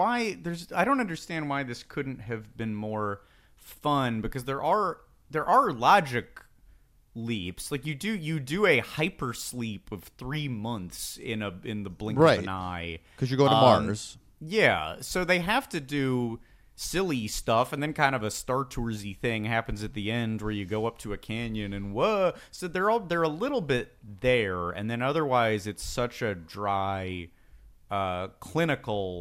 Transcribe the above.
why there's i don't understand why this couldn't have been more fun because there are there are logic leaps. Like you do you do a hyper sleep of three months in a in the blink right. of an eye because you're going to um, Mars. Yeah, so they have to do silly stuff, and then kind of a Star Toursy thing happens at the end where you go up to a canyon and whoa. So they're all they're a little bit there, and then otherwise it's such a dry, uh, clinical